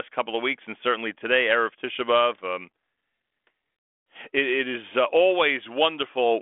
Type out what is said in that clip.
last couple of weeks, and certainly today, Erev Tishabov, um, it, it is uh, always wonderful